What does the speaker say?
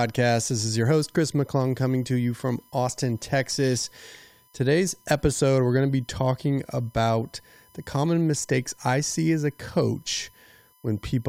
podcast. This is your host, Chris McClung, coming to you from Austin, Texas. Today's episode, we're going to be talking about the common mistakes I see as a coach when people